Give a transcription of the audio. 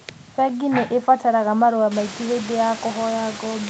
Bengi nĩ ibataraga marũa maingĩ hĩndĩ ya kũhoya ngombo.